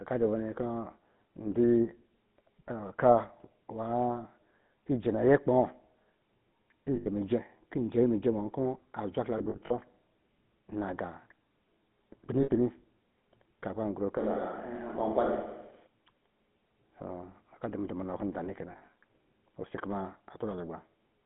yi ɔka nwa iyɛ nayɛ kpɔɔ, ijɛ mijɛ kɔ̄ njɛɛ yi mijɛ nwan kɔ̄ azwa kɔ̄ la gru itrɔ naga kpini-kpini ka kɔ̄ ba gru akwakwalɛ, kɔ̄ ndɔ munɔ kɔ̄ nda nnɛ kɛ na, osikuma atɔ la lugba.